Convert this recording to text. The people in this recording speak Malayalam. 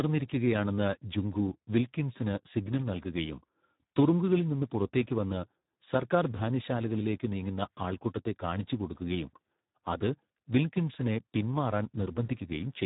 ഉണർന്നിരിക്കുകയാണെന്ന് ജുങ്കു വിൽകിൻസണിന് സിഗ്നൽ നൽകുകയും തുറുങ്കുകളിൽനിന്ന് പുറത്തേക്കുവന്ന് സർക്കാർ ധാന്യശാലകളിലേക്ക് നീങ്ങുന്ന ആൾക്കൂട്ടത്തെ കാണിച്ചുകൊടുക്കുകയും അത് വിൽകിൻസണിനെ പിന്മാറാൻ നിർബന്ധിക്കുകയും